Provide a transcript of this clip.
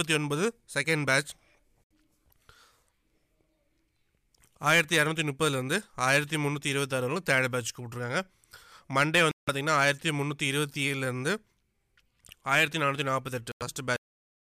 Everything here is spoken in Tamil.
இருபத்தி ஒன்பது செகண்ட் பேட்ச் ஆயிரத்தி இரநூத்தி முப்பதுலேருந்து ஆயிரத்தி முந்நூற்றி இருபத்தாறு தேர்ட் பேட்ச் கூப்பிட்ருக்காங்க மண்டே வந்து பார்த்திங்கன்னா ஆயிரத்தி முந்நூற்றி இருபத்தி ஏழுலேருந்து ஆயிரத்தி நானூற்றி நாற்பத்தெட்டு ஃபஸ்ட்டு பேட்ச்